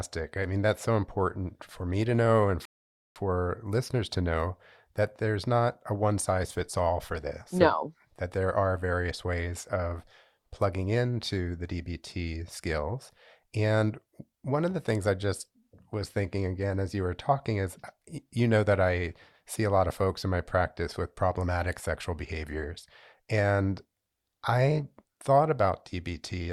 Fantastic. I mean, that's so important for me to know and for listeners to know that there's not a one size fits all for this. No. That there are various ways of plugging into the DBT skills. And one of the things I just was thinking again as you were talking is uh, you know that I see a lot of folks in my practice with problematic sexual behaviors. And I thought about DBT